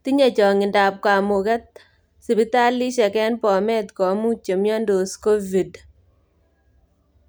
Tinye changindab kamuuget sipitalisiek eng bomet komuuch chemyontoos covid